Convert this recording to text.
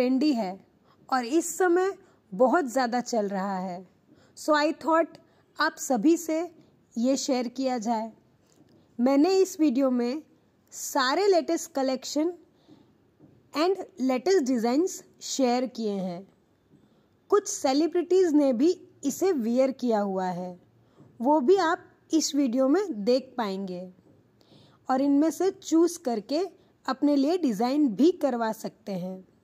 trendy है और इस समय बहुत ज़्यादा चल रहा है सो आई थॉट आप सभी से ये शेयर किया जाए मैंने इस वीडियो में सारे latest collection and latest designs share किए हैं कुछ सेलिब्रिटीज़ ने भी इसे वियर किया हुआ है वो भी आप इस वीडियो में देख पाएंगे और इनमें से चूज़ करके अपने लिए डिज़ाइन भी करवा सकते हैं